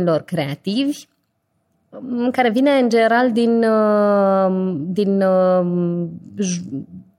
creativi, um, care vine în general din, um, din,